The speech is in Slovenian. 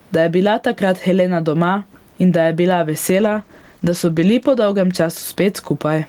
da je bila takrat Helena doma in da je bila vesela, da so bili po dolgem času spet skupaj.